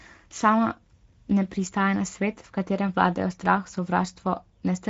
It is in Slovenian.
Sama ne pristaja na svet, v katerem vladajo strah, sovraštvo,